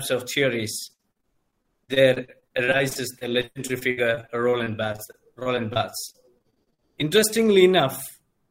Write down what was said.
of theories, there arises the legendary figure Roland Barthes. Roland Barthes. Interestingly enough,